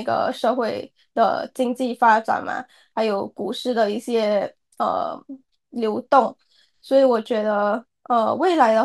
个社会的经济发展嘛，还有股市的一些呃流动，所以我觉得呃未来的